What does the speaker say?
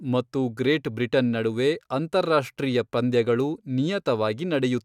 ಮತ್ತು Great Britain ನಡುವೆ ಅಂತಾರಾಷ್ಟ್ರೀಯ ಪಂದ್ಯಗಳು ನಿಯತವಾಗಿ